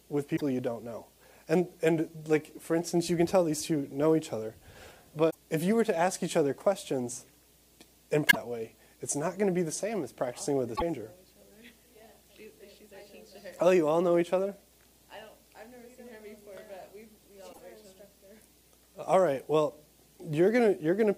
with people you don't know. And, and like for instance, you can tell these two know each other, but if you were to ask each other questions and that way, it's not going to be the same as practicing with a stranger. Oh, you all know each other? All right. Well, you're gonna you're gonna